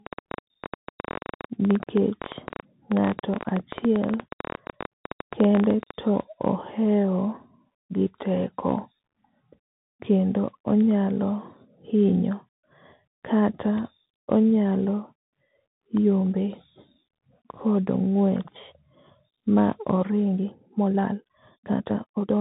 nikech ng’ato achiel kende to oheo gi teko kendo onyalo hinyo kata onyalo yombe kod ngwech ma oringi molal kata odonje